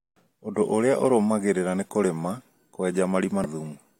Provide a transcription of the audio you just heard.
Ũndũ ũrĩa ũrumagĩrĩra nĩ kũrĩma, kwenja marima thumu